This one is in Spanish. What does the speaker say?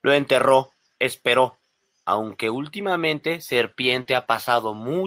Lo enterró, espero; aunque últimamente Serpiente ha pasado